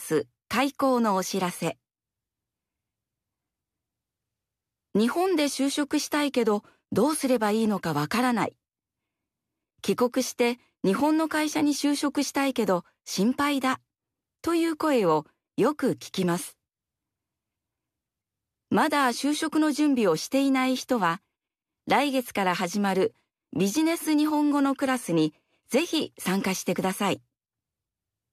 ス開講のお知らせ。日本で就職したいけどどうすればいいのかわからない。帰国して日本の会社に就職したいけど心配だという声をよく聞きます。まだ就職の準備をしていない人は来月から始まるビジネス日本語のクラスにぜひ参加してください。